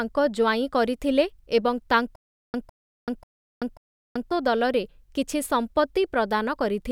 ତାଙ୍କ ଜ୍ୱାଇଁ କରିଥିଲେ ଏବଂ ତାଙ୍କୁ ଯଶୋଦଲରେ କିଛି ସମ୍ପତ୍ତି ପ୍ରଦାନ କରିଥିଲେ